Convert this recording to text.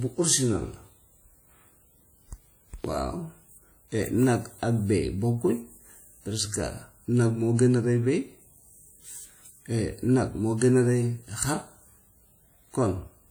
aussi nag la, waaw te nag ak bëy bokkuñ, presque nag moo gën a rëy bëy te nag moo gën a rëy xar, kon